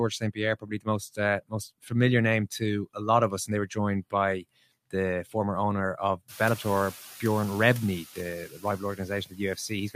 Georges St. Pierre, probably the most, uh, most familiar name to a lot of us, and they were joined by the former owner of Bellator, Bjorn Rebney, the rival organization to the UFC. He's